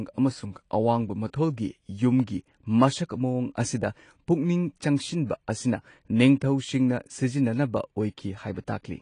ꯑꯃꯁꯨꯡ ꯑꯋꯥꯡꯕ ꯃꯊꯣꯜꯒꯤ ꯌꯨꯝꯒꯤ ꯃꯁꯛ ꯃꯑꯣꯡ ꯑꯁꯤꯗ ꯄꯨꯛꯅꯤꯡ ꯆꯪꯁꯤꯟꯕ ꯑꯁꯤꯅ ꯅꯤꯡꯊꯧꯁꯤꯡꯅ ꯁꯤꯖꯤꯟꯅꯅꯕ ꯑꯣꯏꯈꯤ ꯍꯥꯏꯕ ꯇꯥꯛꯂꯤ꯫